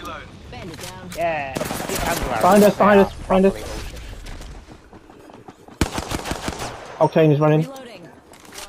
Reload. Yeah. Find us, behind us, behind us. Octane is running.